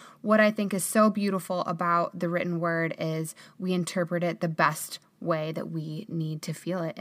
what I think is so beautiful about the written word is we interpret it the best way that we need to feel it